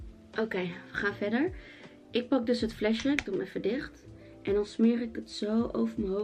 Oké, we gaan verder. Ik pak dus het flesje, ik doe hem even dicht. En dan smeer ik het zo over mijn